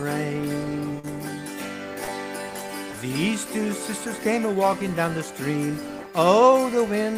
rain. These two sisters came a-walking down the stream, oh, the wind